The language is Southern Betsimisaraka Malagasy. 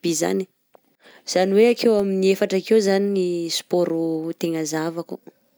zany, izany oe akeo amin'ny efatra akeo zany ny sport no tena zahavako.